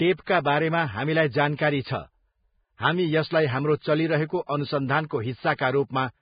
'टेपका बारेमा हामीलाई जानकारी छ, हामी यसलाई हाम्रो चलिरहेको अनुसन्धानको हिस्साका रूपमा